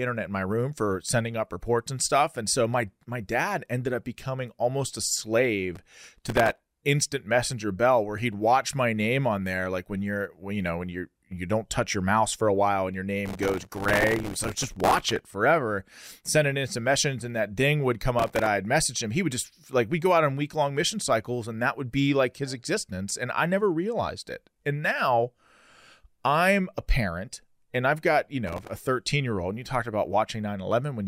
internet in my room for sending up reports and stuff. And so my my dad ended up becoming almost a slave to that instant messenger bell where he'd watch my name on there like when you're when you know when you're you don't touch your mouse for a while and your name goes gray. He was like, just watch it forever. Sending in some missions and that ding would come up that I had messaged him. He would just like we'd go out on week long mission cycles and that would be like his existence. And I never realized it. And now I'm a parent and I've got, you know, a 13 year old, and you talked about watching 9 11 when